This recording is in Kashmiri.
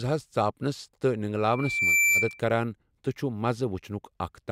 غزاہَس ژاپنَس تہٕ نؠنگلاونَس مَنٛز مَدَتھ کَران تہٕ چھُ مَزٕہ وُچھنُک اَکھ